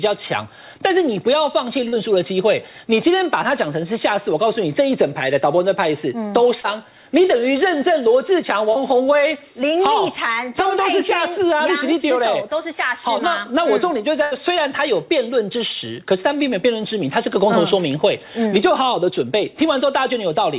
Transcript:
较强。但是你不要放弃论述的机会，你今天把它讲成是下次，我告诉你，这一整排的导播再拍一次都删。你等于认证罗志强、王宏威、林立婵，他们都是下士啊，史是丢嘞，都是下士。好，那那我重点就在，虽然他有辩论之时，可是他并没有辩论之名，他是个公投说明会，你就好好的准备，听完之后大家觉得有道理，